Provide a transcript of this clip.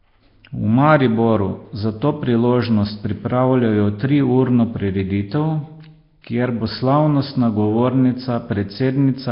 V Mariboru za to priložnost pripravljajo triurno prireditev, kjer bo slavnostna govornica predsednica